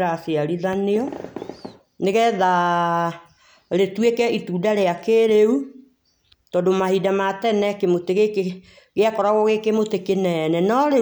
rĩraciarĩthanĩo nĩgetha rĩtwĩke itũnda rĩa kĩrĩũ tondũ mahinda ma tene kĩmũtĩ gĩkĩ gĩakoragwo gĩ kĩmũtĩ kĩnene no rĩũ